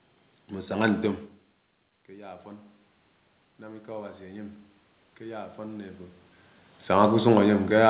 mmo sángá ñtoõm ké á àfón, nám ikọ Awasi anyém ké alá àfónné afó, sañgá, ké úsung enyém ke alá